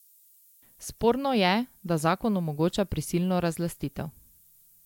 Sporno je, da zakon omogoča prisilno razlastitev.